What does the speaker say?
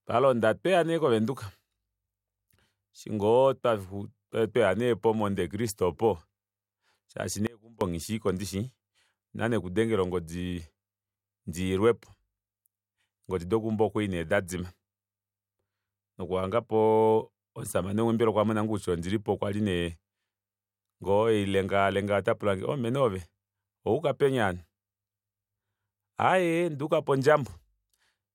twalonda tweya nee kovenduka eshi ngoo tweya nee po monte cristo opo shaashi nee nghishiko ndishi ondina nee okudenga ongodi ndiilwepo eengodi dokeumbo okwali nee dadima nokuhangapo omushamane umwe mbela okwamona ngoo kutya ondilipo hailengaalenga yee otapaulange menoove owayuka peni hano aaye ondayuka po wambo